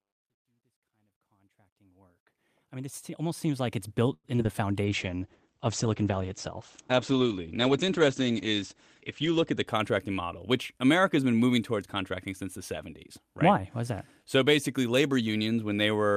to do this kind of contracting work? I mean, this almost seems like it's built into the foundation of Silicon Valley itself. Absolutely. Now, what's interesting is if you look at the contracting model, which America has been moving towards contracting since the 70s, right? Why? is that? So basically, labor unions, when they were